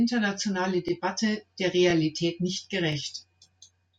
internationale Debatte der Realität nicht gerecht.